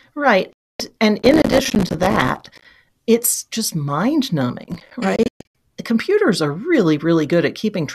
Right. and in addition to that, it's just mind numbing, right? Mm-hmm computers are really really good at keeping